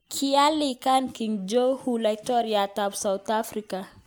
Kiialikan King Jong un Laitoriat ap South Afrika